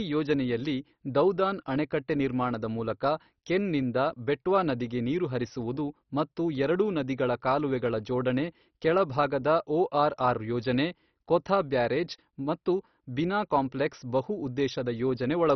ಯೋಜನೆಯಲ್ಲಿ ದೌದಾನ್ ಅಣೆಕಟ್ಟೆ ನಿರ್ಮಾಣದ ಮೂಲಕ ಕೆನ್ ನಿಂದ ಬೆಟ್ವಾ ನದಿಗೆ ನೀರು ಹರಿಸುವುದು ಮತ್ತು ಎರಡೂ ನದಿಗಳ ಕಾಲುವೆಗಳ ಜೋಡಣೆ, ಕೆಳ ಭಾಗದ ಒಆರ್ ಆರ್ ಯೋಜನೆ, ಕೊಥಾ ಬ್ಯಾರೇಜ್ ಮತ್ತು ಬಿನಾ ಕಾಂಪ್ಲೆಕ್ಸ್ ಬಹು ಉದ್ದೇಶದ ಯೋಜನೆ